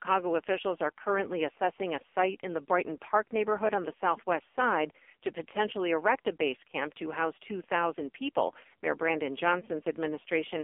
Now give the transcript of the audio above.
Chicago officials are currently assessing a site in the Brighton Park neighborhood on the southwest side to potentially erect a base camp to house 2,000 people. Mayor Brandon Johnson's administration